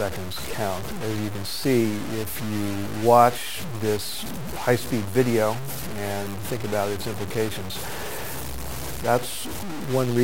count. As you can see, if you watch this high-speed video and think about its implications, that's one